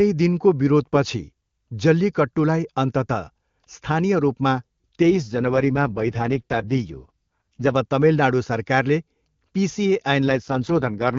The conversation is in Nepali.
दिनको विरोधपछि, जल्लिकट्टुलाई अन्ततः स्थानीय रूपमा तेइस जनवरीमा वैधानिकता दिइयो, जब तमिलनाडू सरकारले पिसिए ऐनलाई संशोधन गर्न